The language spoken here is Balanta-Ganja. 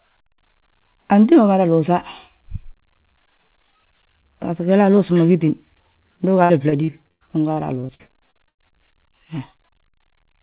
Antiimbi mada luusa, gilla aluus ma gítini, ndu uga hali fladí, unga hala aluuse.